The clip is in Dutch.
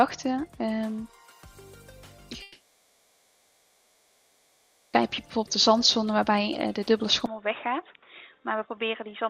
gedachten, um, ehm, heb je bijvoorbeeld de zandzone waarbij eh, de dubbele schommel weggaat. Maar we proberen die zandzone